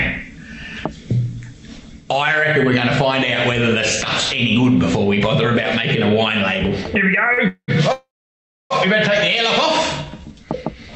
I reckon we're going to find out whether the stuff any good before we bother about making a wine label. Here we go. Oh, we better take the airlock off.